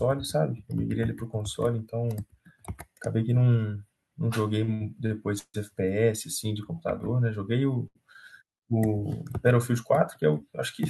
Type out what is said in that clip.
sabe? Eu migrei ali pro console, então Acabei que não, não joguei depois FPS, assim, de computador, né? Joguei o, o Battlefield 4, que eu acho que